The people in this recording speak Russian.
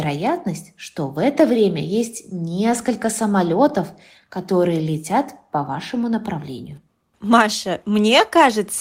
вероятность, что в это время есть несколько самолетов, которые летят по вашему направлению. Маша, мне кажется,